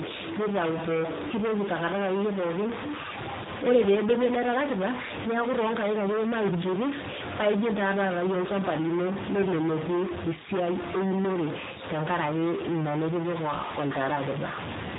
neitau pooki toki  takataka akeiye pooki. Ore peedotu ele tarakita neaku toonkaik ake iimaa aipirripirr paaijing' taa taata iyie olchamba lino neleleku esiai eunore tengaraki ina nitipika oltarakita.